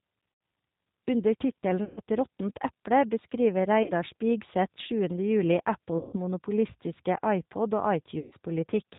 Under tittelen "Et råttent eple" beskriver Reidar Spigseth 7. juli Apples monopolistiske iPod- og iTunes-politikk.